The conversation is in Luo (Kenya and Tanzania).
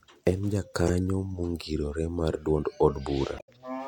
En jakanyo mongirore mar duond od bura.